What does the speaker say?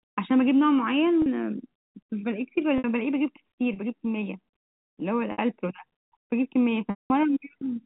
عشان بجيب نوع معين آه، مش بلاقيه كتير ولا لما بلاقيه بجيب كتير بجيب كميه اللي هو الالبرو ده بجيب كميه مره